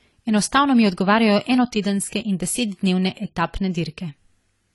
Enostavno mi odgovarjajo enotedenske in desetdnevne etapne dirke.